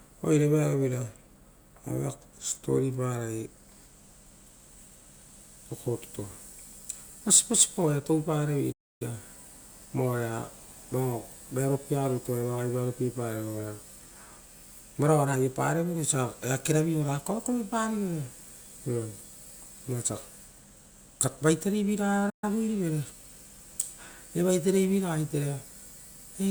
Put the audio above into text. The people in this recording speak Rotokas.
Oire vearovira aue iava siposipo pavoi kokotuto. Vosiposipo oaia toupareveira. Vaoia vearopieranita oaia ragai vearo pie pare veira, varao oara aiopa revere, oraeake rovi ora kovekove parivere iu vosia vaiterei viraga raguirivere. Evaiterei viraga,